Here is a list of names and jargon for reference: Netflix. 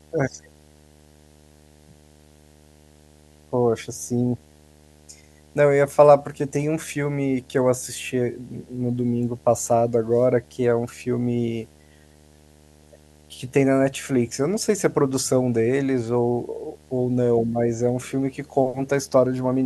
Poxa, sim. Não, eu ia falar porque tem um filme que eu assisti no domingo passado agora, que é um filme que tem na Netflix. Eu não sei se é produção deles ou, ou não, mas é um filme que conta a história de uma